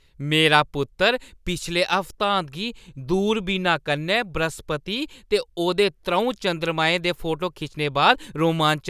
मेरा पुत्तर पिछले हफ्तांत गी दूरबीना कन्नै बृहस्पति ते ओह्दे त्र'ऊं चंद्रमें दे फोटो खिच्चने बाद रोमांचत